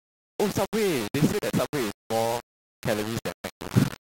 oh Subway they said that Subway is more calories than Mac though